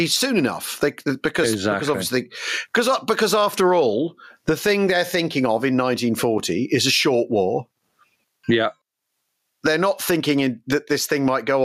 soon enough. They, because exactly. because obviously because because after all, the thing they're thinking of in 1940 is a short war. Yeah. They're not thinking in, that this thing might go